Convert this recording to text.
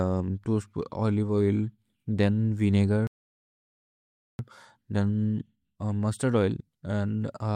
spoon vinegar, अरो वेगेतब्लेस्